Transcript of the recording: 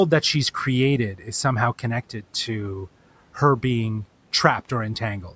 that she's created is somehow connected to her being trapped or entangled.